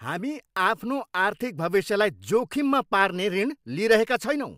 हामी आफ्नो आर्थिक भविष्यलाई जोखिममा पार्ने ऋण लिइरहेका छैनौँ!